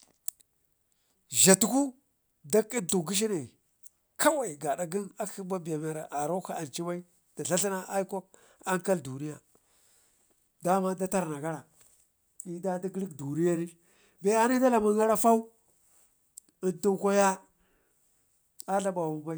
dlattuku dak intu gheshine kawai yadda gən akshi babe miwara arokshi acubai da dla dlena aikwak hankal duniya, daman da terna gara l'ɗaɗigərik duni yan nen be ani ɗa dlamin gara fau lntu lkwaya a dlabawa mbai